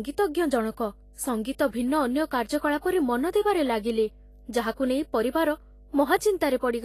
ସଙ୍ଗୀତଜ୍ଞ ଜଣକ ସଙ୍ଗୀତ ଭିନ୍ନ ଅନ୍ୟ କାର୍ଯ୍ୟକଳାପରେ ମନ ଦେବାରେ ଲାଗିଲେ, ଯାହାକୁ ନେଇ ପରିବାର ମହାଚିନ୍ତାରେ